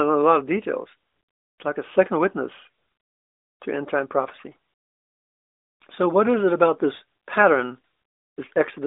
in a lot of details. It's like a second witness to end time prophecy. So, what is it about this pattern, this Exodus